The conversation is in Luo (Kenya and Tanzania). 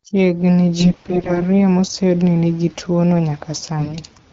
Chiegni ji piero ario moseyudi ni nigi tuo no nyaka sani .